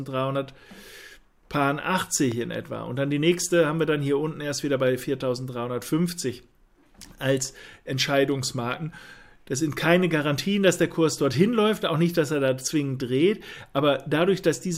4380 in etwa und dann die nächste haben wir dann hier unten erst wieder bei 4350 als Entscheidungsmarken. Das sind keine Garantien, dass der Kurs dorthin läuft, auch nicht, dass er da zwingend dreht. Aber dadurch, dass diese